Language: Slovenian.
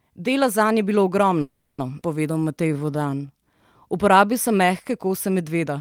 Dela zanj je bilo ogromno, povedal Matej Vodan: "Uporabil sem mehke kose medveda.